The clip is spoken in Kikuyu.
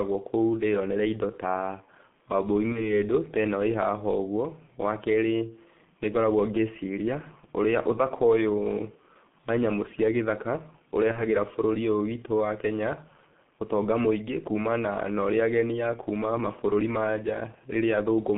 kũu ,ndĩonere indo ta wambũi mĩrĩndũ teno ĩ haha ũguo. Wa kerĩ nĩ ngoragwo ngĩciria ũrĩa ũthaka ũyũ wa nyamũ cia gĩthaka ũrehagĩra bũrũri ũyũ witũ wa Kenya ũtonga mũingĩ kumana na ũrĩa ageni a kuuma mabũrũri ma nja rĩrĩa athũngũ